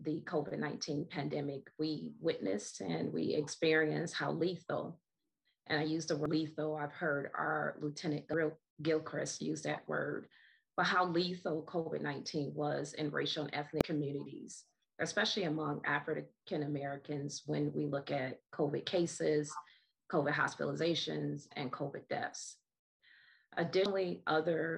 the COVID 19 pandemic, we witnessed and we experienced how lethal, and I use the word lethal, I've heard our Lieutenant Grill Gilchrist used that word, but how lethal COVID 19 was in racial and ethnic communities, especially among African Americans when we look at COVID cases, COVID hospitalizations, and COVID deaths. Additionally, other